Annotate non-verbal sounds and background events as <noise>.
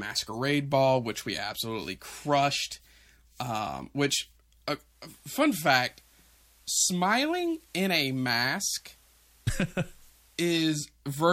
masquerade ball, which we absolutely crushed. Um, which, uh, fun fact, smiling in a mask <laughs> is